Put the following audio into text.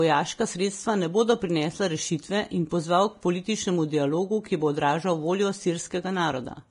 vojaška sredstva ne bodo prinesla rešitve, in pozval k političnemu dialogu, ki bo odražal voljo sirskega naroda.